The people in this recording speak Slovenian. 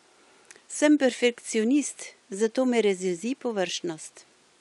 Sem perfekcionist, zato me razjezi površnost.